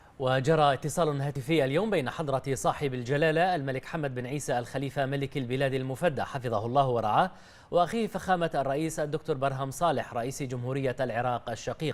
وجرى اتصال هاتفي اليوم بين حضرة صاحب الجلالة الملك حمد بن عيسى الخليفة ملك البلاد المفدى حفظه الله ورعاه وأخيه فخامة الرئيس الدكتور برهم صالح رئيس جمهورية العراق الشقيق